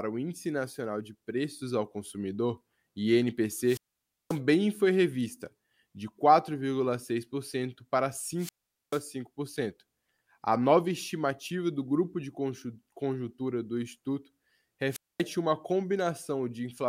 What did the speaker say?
o Índice Nacional de Preços ao Consumidor, INPC, também foi revista, de 4,6% para 5,5%. A nova estimativa do grupo de conjuntura do Instituto reflete uma combinação de